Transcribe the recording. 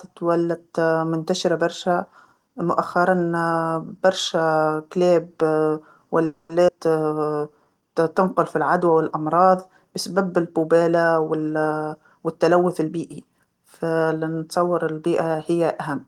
تولت منتشره برشا، مؤخرا برشا كلاب ولات تنقل فالعدوى والأمراض بسب البوباله و والتلوث البيئي، ف- نتصور البيئة هي أهم.